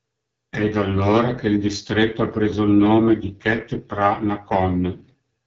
È da allora che il distretto ha preso il nome di khet Phra Nakhon.